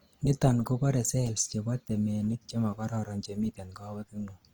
niton kobore cells chebo temenik chemokororon chemiten kowek ingung